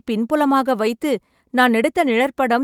பின்புலமாக வைத்து, நான் எடுத்த நிழற்படம்